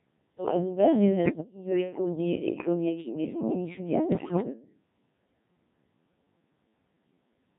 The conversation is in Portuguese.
Fora do Brasil, né? Só que veio eclodir, eclodir aqui mesmo, no início de abril, né?